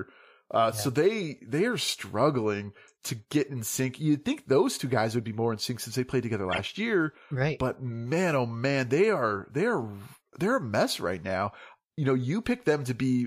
Uh, yeah. So they they are struggling to get in sync. You'd think those two guys would be more in sync since they played together last year, right? But man, oh man, they are they are they're a mess right now. You know, you picked them to be